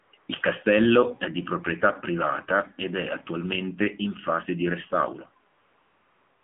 Il castello è di proprietà privata ed è attualmente in fase di restauro.